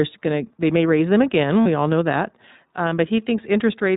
gonna, they may raise them again. We all know that. Um, but he thinks interest rate